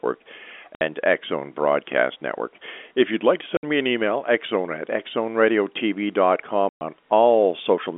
Network, and X Zone Broadcast Network. If you'd like to send me an email, xzone at xzoneradiotv.com on all social